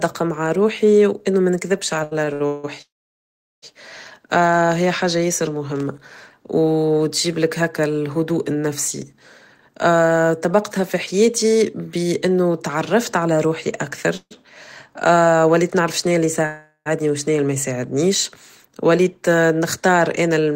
مع روحي وأنه ما نكذبش على روحي هي حاجة ياسير مهمة وتجيب لك هاكه الهدوء النفسي ااا تبقتها في حياتي بأنه تعرفت على روحي أكثر وليت نعرف شنية اللي يساعدني وشنية اللي ما يساعدنيش وليت نختار أنا